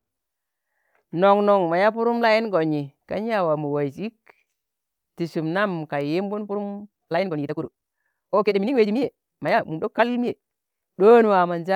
noṇ-noṇ ma yaa Pụrụm layiṇgọn yi, kan yaa waa mọ waiz ik, ti sụm nam ka yi yimbụn Pụrụm layiṇgọn yi ta koro, ọ kẹɗẹ minin wẹjị mịyẹ mọ yaa, mum ɗọk kal miye ɗọọn waamọnjaana,